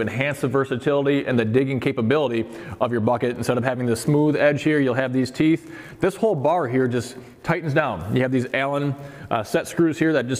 enhance the versatility and the digging capability of your bucket. Instead of having the smooth edge here, you'll have these teeth. This whole bar here just tightens down. You have these Allen uh, set screws here that just